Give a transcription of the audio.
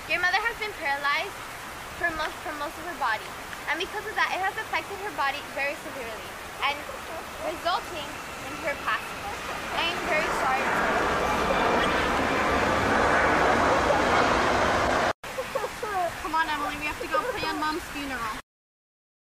your mother has been paralyzed for most, for most of her body. And because of that, it has affected her body very severely and resulting in her passing. I am very sorry Come on, Emily, we have to go play on Mom's funeral.